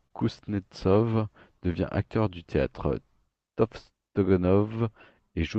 Kouznetsov devient acteur du Théâtre Tovstonogov et joue